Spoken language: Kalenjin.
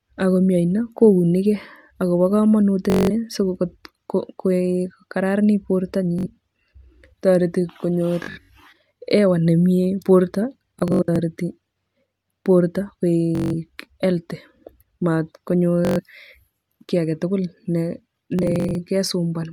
akomi aino kounigei akobokamanut sikokararanit bortonyi toreti konyor hewa nemie borto akotoreti borto koek healthy matkonyor ki agetugul nekesumbuan